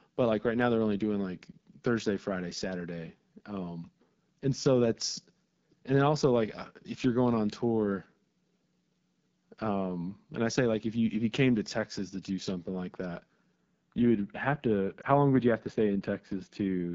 but like right now they're only doing like Thursday, Friday, Saturday. Um, and so that's, and then also like uh, if you're going on tour, um, and I say like if you if you came to Texas to do something like that, you would have to. How long would you have to stay in Texas to